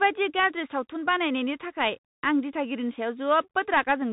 बेबायदि गाज्रि सावथुन बानायनायनि थाखाय आं दिथागिरिनि सायाव जोबोद रागा